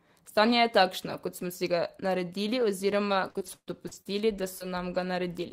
Stanje je takšno, kot smo si ga naredili oziroma kot smo dopustili, da so nam ga naredili.